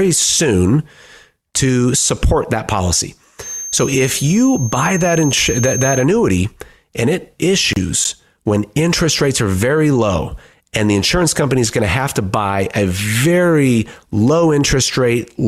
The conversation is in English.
soon to support that policy. So if you buy that, insu- that, that annuity and it issues when interest rates are very low, and the insurance company is going to have to buy a very low interest rate,